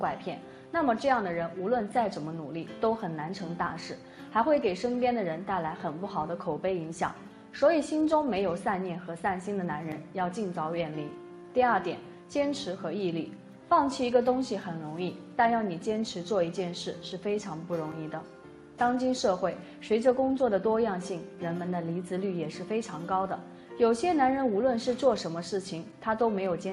拐骗，那么这样的人无论再怎么努力，都很难成大事，还会给身边的人带来很不好的口碑影响。所以，心中没有善念和善心的男人，要尽早远离。第二点，坚持和毅力。放弃一个东西很容易，但要你坚持做一件事是非常不容易的。当今社会，随着工作的多样性，人们的离职率也是非常高的。有些男人无论是做什么事情，他都没有坚